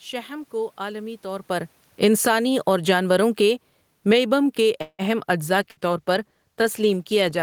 شحم کو عالمی طور پر انسانی اور جانوروں کے میئبم کے اہم اجزاء کے طور پر تسلیم کیا